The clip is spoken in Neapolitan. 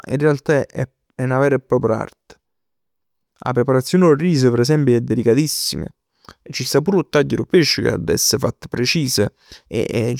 in realtà è 'na vera e propria arte. 'A preparazione d' 'o riso per esempio è delicatissima. Ci sta pur 'o taglio d' 'o pesce ca adda esse fatta precisa e e